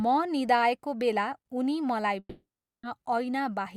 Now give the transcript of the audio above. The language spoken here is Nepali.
म निदाएको बेला उनी मलाई ऐनाबाहिर